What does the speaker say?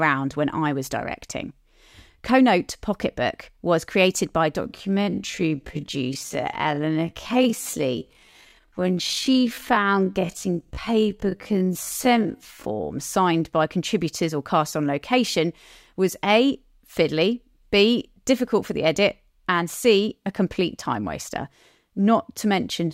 around when I was directing. Conote Pocketbook was created by documentary producer Eleanor Casely when she found getting paper consent forms signed by contributors or cast on location was A, fiddly, B, difficult for the edit, and C, a complete time waster. Not to mention,